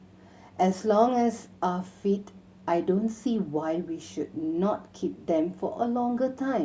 as long as are fit I don't see why we should not keep them for a longer time